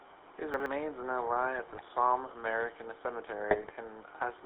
His remains now lie at the Somme American Cemetery in Aisne,